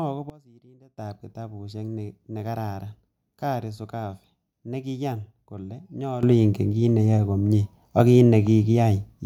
agobo sirindetab kitabisiek ne kararan, Gary Zukav, neiyoni kole nyolu ingen kit neiyoe komie, ak kit nekikiyain